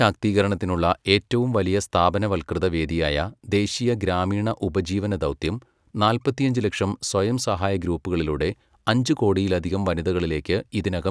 വനിതാശാക്തീകരണത്തിനുള്ള ഏറ്റവും വലിയ സ്ഥാപനവല്കൃത വേദിയായ ദേശീയ ഗ്രാമീണ ഉപജീവന ദൗത്യം നാല്പത്തിയഞ്ച് ലക്ഷം സ്വയംസഹായ ഗ്രൂപ്പുകളിലൂടെ അഞ്ച് കോടിയിലധികം വനിതകളിലേയ്ക്ക് ഇതിനകം